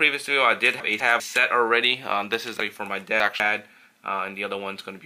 previous video, I did have a set already. Um, this is actually for my dad, uh, and the other one's going to be